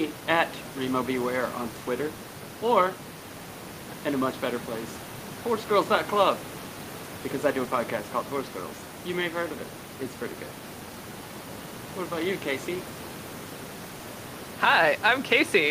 me at Remobware on Twitter or in a much better place, horsegirls.club, because I do a podcast called Horse Girls. You may have heard of it. It's pretty good. What about you, Kaycie? Hi, I'm Kaycie.